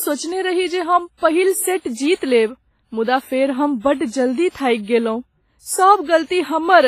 सोचने रही जे हम पहिल सेट जीत लेब, मुदा फेर हम बड्ड जल्दी थाकि गेलहुँ। सब गलती हमर